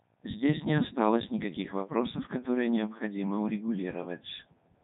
Здесь не осталось никаких вопросов, которые необходимо урегулировать.